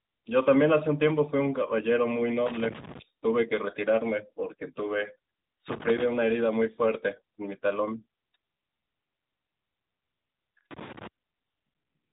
Yo también hace un tiempo fui un caballero muy noble. Tuve que retirarme porque tuve, sufrí de una herida muy fuerte en mi talón,